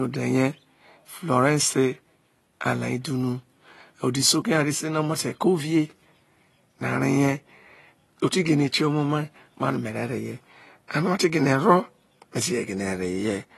no̱ ode̱ ye̱ florence anaidhuno ode̱ isoko ye̱ are se no omote ko̱vie are ye oti gine kueho̱ ome oma ma no mere reye mama va te gine̱ reye